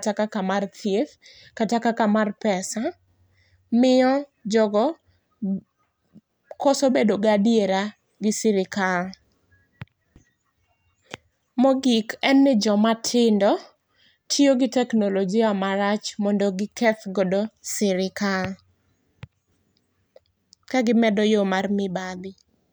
kata kaka mar thieth, kata kaka mar pesa. Miyo jogo koso bedogadiera gi sirikal. Mogik, en ni jomatindo tiyo gi teknolojia marach mondo gikethgodo sirikal, ka gimedo yo mar mibadhi.